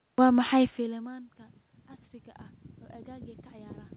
maxaa filimada casriga ah ee aaggayga ka ciyaara